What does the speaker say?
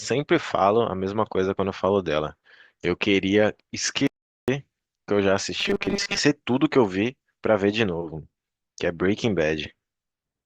sempre falo a mesma coisa quando eu falo dela. Eu queria esquecer que eu já assisti, eu queria esquecer tudo que eu vi pra ver de novo, que é Breaking Bad.